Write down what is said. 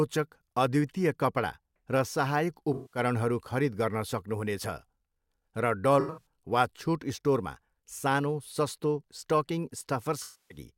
रोचक, अद्वितीय कपडा र सहायक उपकरणहरू खरीद गर्न सक्नुहुनेछ, र डलर वा छुट स्टोरमा सानो, सस्तो स्टकिङ स्टफर्सका लागि